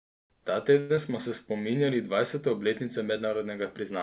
Ta teden smo se spominjali dvajsete obletnice mednarodnega priznanja.